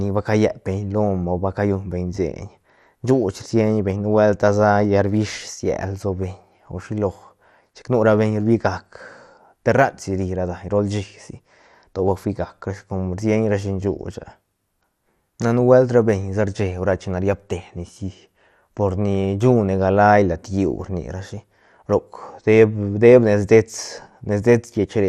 ni ba callepbeñ lom o va callumbeñ seiñ shuuch rsieñbeñ nu buelt ta sa llal rbish sied lsobeñ o shilo chic nu rabeñ rbigac terratsi ri ra daiñ rol shísi to ba fuigac rashi com rsieñrashi shuuch a na nubuelt ra beñ sa rsheeb ra china riab te nicií por ni rshune ga laí lat lliú rnirashi roc deeb deeb nes dets ne dets lleich re